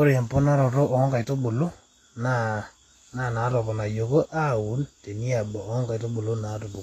ore emponaroto naa inkaitubulu naatoponnayioki aun te niaba oo nkaitubulu naatupukutuo.